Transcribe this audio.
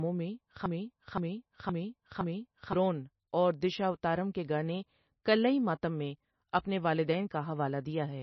میں، خاص اوروون، اور دشاوتارم کے گانے 'کلًئی ماتم' میں اپنے والدین کا حوالہ دیا ہے۔